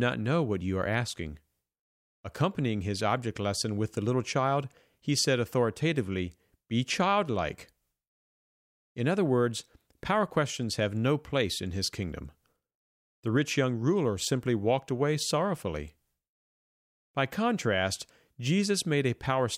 not know what you are asking. Accompanying his object lesson with the little child, he said authoritatively, Be childlike. In other words, power questions have no place in his kingdom. The rich young ruler simply walked away sorrowfully. By contrast, Jesus made a power